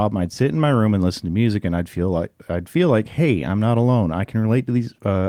I'd sit in my room and listen to music, and I'd feel like I'd feel like, hey, I'm not alone. I can relate to these uh,